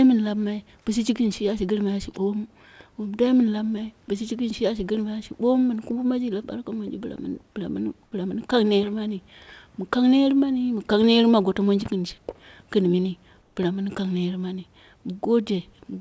wom mɨn labma bo shiji gɨn shi ashi gɨrmai ashi ɓomu, wom dai mɨn labmai bo shiji gɨn shi ashi gɨrmai ashi ɓomu, la barka monji bɨla mɨn, bɨla mɨn, bɨla mɨn kang neet mani, mɨ kang neet mani mɨ kang neet ma goto mani gɨn shi gɨn mɨni bɨla mɨn kang neet mani, mɨ gode, mɨ